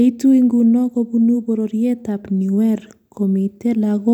Cheitu inguno kobunu bororiet ab Nuer komite lagook